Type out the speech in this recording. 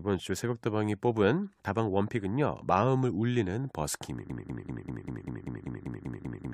이번 주 새벽다방이 뽑은 다방 원픽은요, 마음을 울리는 버스킹입니다. 우리나라